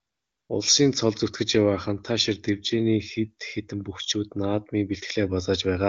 Улсын цолд зүтгэж яваа Хантайшир дэвжээний хэд хэдэн бөхчүүд наадмын бэлтгэлээ базааж байгаа.